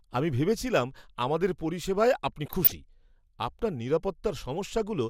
আমি ভেবেছিলাম আমাদের পরিষেবায় আপনি খুশি। আপনার নিরাপত্তার সমস্যাগুলো